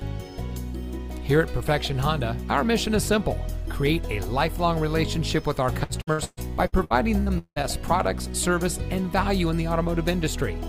Here at Perfection Honda, our mission is simple create a lifelong relationship with our customers by providing them the best products, service, and value in the automotive industry.